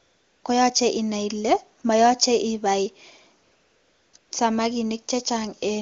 koyochei inai kole mayachei ibai samakinik chechang eng